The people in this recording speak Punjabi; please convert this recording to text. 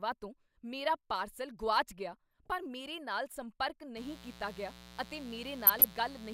ਤੋਂ ਮੇਰਾ ਪਾਰਸਲ ਗੁਆਚ ਗਿਆ , ਪਰ ਮੇਰੇ ਨਾਲ ਸੰਪਰਕ ਨਹੀਂ ਕੀਤਾ ਗਿਆ ਅਤੇ ਮੇਰੇ ਨਾਲ ਗੱਲ